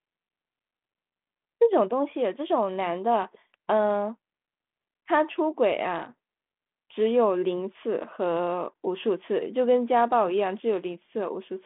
这种东西，这种男的，嗯、他出轨啊，只有零次和无数次，就跟家暴一样，只有零次和无数